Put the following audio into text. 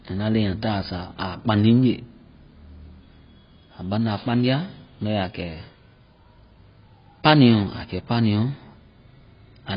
Na leŋ aa taasa aa kpaŋdi ŋje. Aa banda aa kpaŋdia, ndɔ a ya kɛ- paniiɛɔ. Aa kɛ paniiɛɔ, aa